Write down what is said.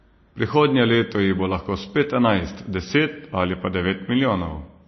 Prihodnje leto jih bo lahko spet enajst, deset ali pa devet milijonov.